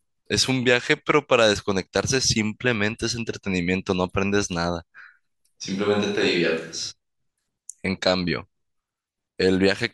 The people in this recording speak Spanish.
Es un viaje, pero para desconectarse simplemente es entretenimiento, no aprendes nada. Simplemente te diviertes. En cambio, el viaje